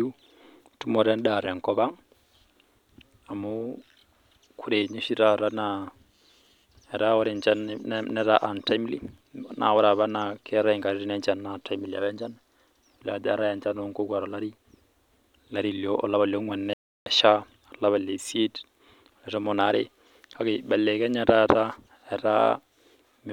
tumoto endaa tenkop amu ore oshi taata nkatitin enchan naa un_timely naa ore apa nkatitin enchan naa timely keetae enchan oo nko kwa nyesha olapa lioguna olapa letomon are kae eibelekenye taata